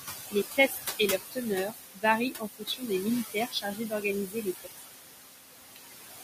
Les tests et leur teneur varient en fonction des militaires chargés d'organiser les tests.